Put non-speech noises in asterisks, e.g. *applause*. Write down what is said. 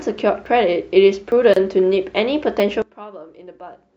unsecured credit it is prudent to nip any potential problem in the bud *noise*